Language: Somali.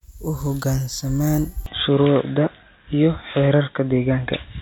u hoggaansamaan shuruucda iyo xeerarka deegaanka